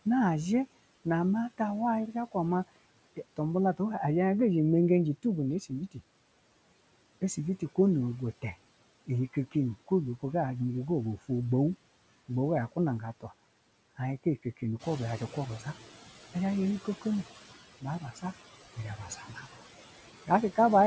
na zhi name ata hwayi bu zha ba kuba tumula tu hwayi a zha hien ga zhe imegeji dugo na ɛsibiti, ɛsibuti ko nofo ita ihin keni ko bu yaji ungun gaba ofo ugbou, ugbou ga ya kuna ga atwa a hien ko un ihin keke ni a zha zha ɛ hin kokono ba zha shi bu zha ba zhana bu, ya shi ga ba